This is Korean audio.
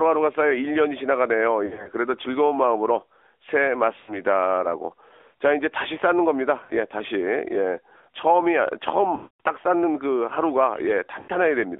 하루하루가 쌓여 1년이 지나가네요. 예. 그래도 즐거운 마음으로 새해 맞습니다. 라고. 자, 이제 다시 쌓는 겁니다. 예, 다시. 예. 처음이, 처음 딱 쌓는 그 하루가, 예, 탄탄해야